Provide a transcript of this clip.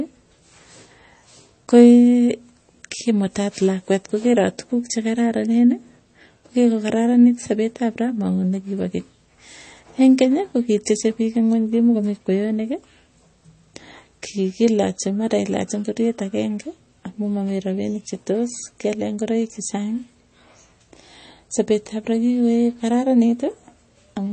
koi kimutat lakwet kogerot tuguk chekororonen, ko kigokararanit sapet ap raa mau nikibo keny. Eng keny ko kitieche pik ingony. kimakomii kweinik, kigilachi mara ilach ingoryet agenge, amu mami rapinik che tos kiale ngoroik che chang, sapet ap raa kigokararanit amu